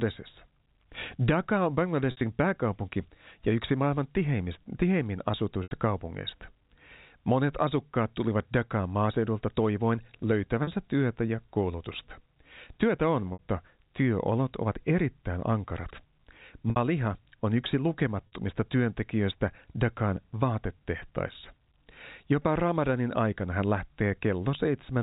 Bangladesissa. Dhaka on Bangladesin pääkaupunki ja yksi maailman tiheimmin asutuista kaupungeista. Monet asukkaat tulivat Dakaan maaseudulta toivoen löytävänsä työtä ja koulutusta. Työtä on, mutta työolot ovat erittäin ankarat. Maliha on yksi lukemattomista työntekijöistä Dakan vaatetehtaissa. Jopa Ramadanin aikana hän lähtee kello seitsemän